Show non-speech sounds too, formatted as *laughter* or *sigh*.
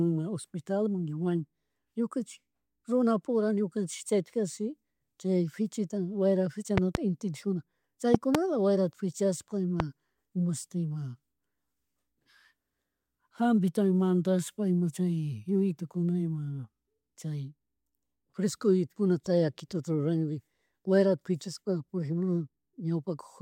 hospitalmun ña maymun ñukanchik runapura chaytik kashi chay pichita wayra fichanata entendijuna chaykunala wayrayta fichashpa ima mashti ima, *hesitation* hapinta mandashpa ima chay yuyitukuna ima chay fresko yuyukunata yakituta rurana, wayrata pichashpa *unintelligible* ñawpakujunaka